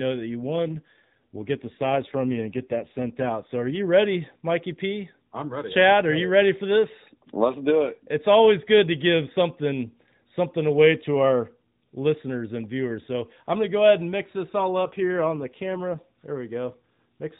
know that you won. We'll get the size from you and get that sent out. So, are you ready, Mikey P? I'm ready. Chad, I'm are you ready for this? Let's do it. It's always good to give something something away to our listeners and viewers. So, I'm going to go ahead and mix this all up here on the camera. There we go mix